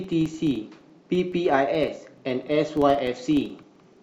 T C P P I S and S Y F C